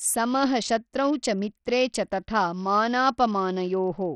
ಸಮಃ ಶತ್ರೌ ಚ ಮಿತ್ರೇ ಚ ತಥಾ ಮಾನಾಪಮಾನಯೋಃ।